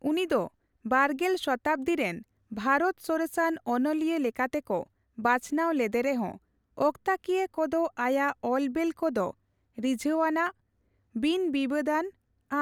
ᱩᱱᱤᱫᱚ ᱵᱟᱨᱜᱮᱞ ᱥᱚᱛᱟᱵᱽᱫᱤ ᱨᱮᱱ ᱵᱷᱟᱨᱚᱛ ᱥᱚᱨᱮᱥᱟᱱ ᱚᱱᱚᱞᱤᱭᱟᱹ ᱞᱮᱠᱟᱛᱮᱠᱚ ᱵᱟᱪᱷᱱᱟᱹᱣ ᱞᱮᱫᱮᱨᱮᱦᱚᱸ, ᱚᱠᱛᱟᱠᱤᱭᱟᱹ ᱠᱚᱫᱚ ᱟᱭᱟᱜ ᱚᱞ ᱵᱮᱞ ᱠᱚᱫᱚ ᱨᱤᱡᱷᱟᱣᱟᱱᱟᱜ, ᱵᱤᱱᱼᱵᱤᱵᱟᱹᱫᱟᱱ,